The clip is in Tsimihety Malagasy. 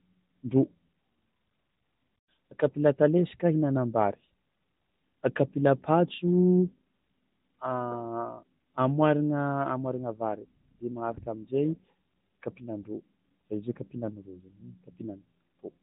kapila talesaka ihinanam-bary, kapila patso amoàragna amoàragna vary de magnaraka amin-jay kapilan-drô fa izy io kapilan'ny rô zany hoe kapilan-drô.